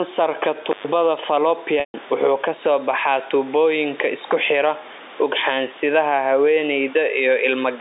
Kansarka tubbada fallopian wuxuu ka soo baxaa tuubooyinka isku xira ugxan-sidaha haweeneyda iyo